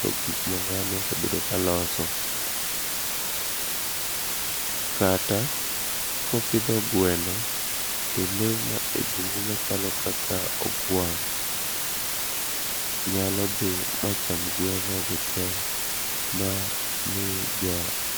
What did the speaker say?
gik ma ng'ani osebedo ka loso, kata kopidho gweno, to lee ma e bungu machalo kaka ogwang' nyalo dhi macham gweno gi te, ma mi